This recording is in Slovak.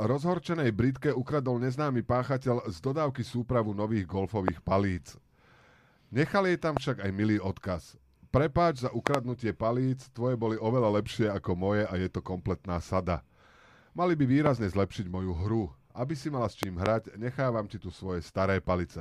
Rozhorčenej Britke ukradol neznámy páchateľ z dodávky súpravu nových golfových palíc. Nechal jej tam však aj milý odkaz. Prepáč za ukradnutie palíc, tvoje boli oveľa lepšie ako moje a je to kompletná sada. Mali by výrazne zlepšiť moju hru. Aby si mala s čím hrať, nechávam ti tu svoje staré palice.